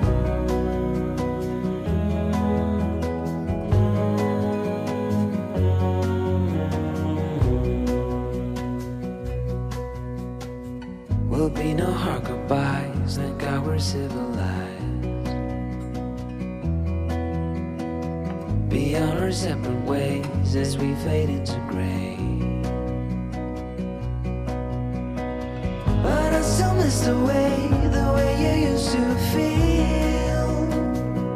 will be no hard goodbyes. Thank God we're civilized. Beyond our separate ways as we fade into gray. But I still miss the way, the way.